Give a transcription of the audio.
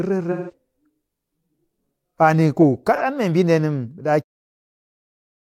riret A ni ku kat an membii ndeeni muw, ɓe ɗaa ki a tong a cin